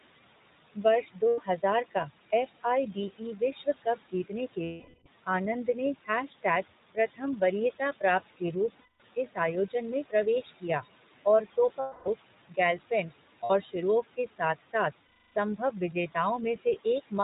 वर्ष दो हजार का ऍफ़ आइ डी ई विश्व कप जीतने के आनंद ने हैश टैग प्रथम वरीयता प्राप्त के रूप इस आयोजन में प्रवेश किया और टोपालोव, गेलफैंड और शिरोव के साथ साथ संभव विजेताओं में से एक